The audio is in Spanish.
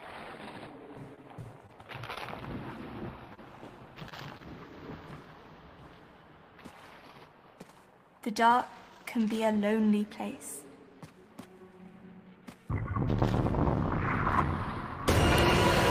The dark can be a lonely place.